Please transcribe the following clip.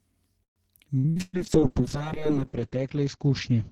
Ministrica opozarja na pretekle izkušnje.